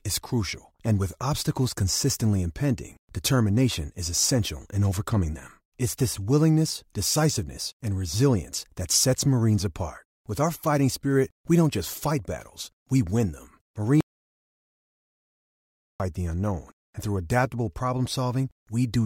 is crucial, and with obstacles consistently impending, determination is essential in overcoming them. It's this willingness, decisiveness, and resilience that sets Marines apart. With our fighting spirit, we don't just fight battles, we win them. Marines fight the unknown. And through adaptable problem solving, we do